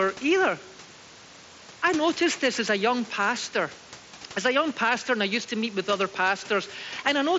either. I noticed this as a young pastor. As a young pastor, and I used to meet with other pastors, and I